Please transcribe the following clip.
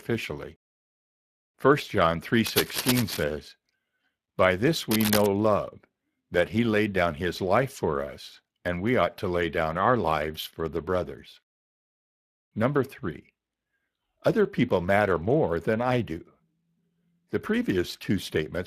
sacrificially. 1 John 3:16 says, "By this we know love, that he laid down his life for us, and we ought to lay down our lives for the brothers." Number 3. Other people matter more than I do. The previous two statements